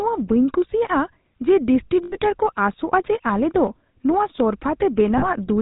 ᱱᱚᱶᱟ ᱵᱟᱹᱧ ᱠᱩᱥᱤᱭᱟᱜᱼᱟ ᱡᱮ ᱰᱤᱰᱴᱨᱤᱵᱩᱴᱟᱨ ᱠᱚ ᱟᱥᱚᱜᱼᱟ ᱡᱮ ᱟᱞᱮᱫᱚ ᱱᱚᱶᱟ ᱥᱚᱨᱯᱷᱟᱛᱮ ᱵᱮᱱᱟᱣᱟᱜ